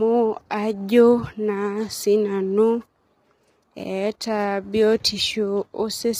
ajo na sinanu eeta biotisho osesen